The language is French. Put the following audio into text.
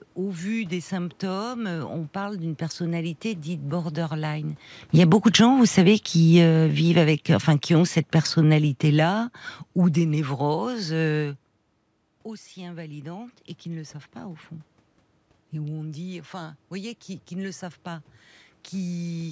au vu des symptômes, euh, on parle d'une personnalité dite borderline. Il y a beaucoup de gens, vous savez, qui euh, vivent avec, enfin, qui ont cette personnalité-là ou des névroses euh, aussi invalidantes et qui ne le savent pas au fond. Et où on dit, enfin, vous voyez, qui, ne le savent pas, qui,